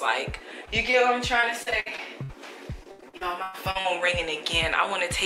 like, you get what I'm trying to say? Y'all, my phone ringing again. I want to